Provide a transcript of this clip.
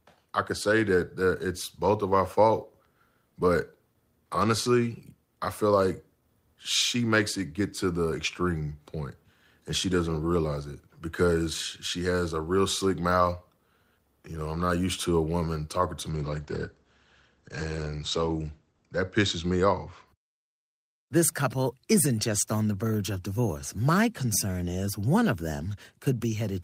I could say that, that it's both of our fault, but honestly, I feel like she makes it get to the extreme point and she doesn't realize it because she has a real slick mouth. You know, I'm not used to a woman talking to me like that. And so that pisses me off. This couple isn't just on the verge of divorce. My concern is one of them could be headed